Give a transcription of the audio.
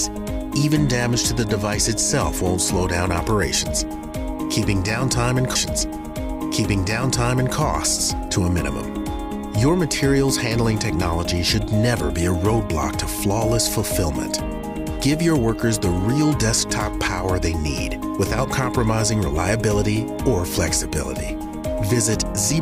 even damage to the device itself won't slow down operations, keeping downtime and costs to a minimum. Your materials handling technology should never be a roadblock to flawless fulfillment give your workers the real desktop power they need without compromising reliability or flexibility. Visit